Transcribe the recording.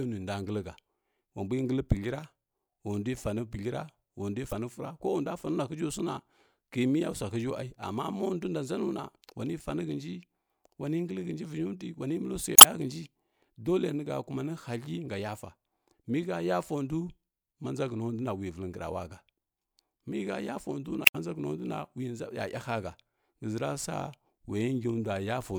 nundua ngiəhə mambui nglə pilghə ra wa ndui fani pilghəra wandui sani vəvra kowandua faninahəʒhusuna kimiya suahəʒhə vai amma maundui ndua nʒanuna wani sani hənji wani nghlə hənji viʒhuntvi wani məlisui ɓaya hənji dole nihə kumani haghə nga yafa mihə yafa ndui ma nʒahən a nduna wevəli ngrauwahə mihə yafa ndu manʒahəna nduna ulenʒ yaryahihə ghəʒi rasa ulaya nji ndua yasa